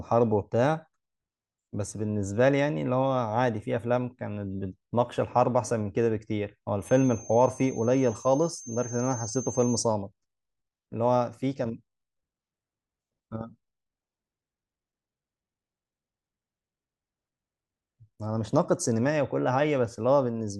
الحرب وبتاع بس بالنسبة لي يعني اللي هو عادي فيه أفلام كانت بتناقش الحرب أحسن من كده بكتير هو الفيلم الحوار فيه قليل خالص لدرجة إن أنا حسيته فيلم صامت اللي هو فيه كان أنا مش ناقد سينمائي وكل حاجة بس اللي هو بالنسبة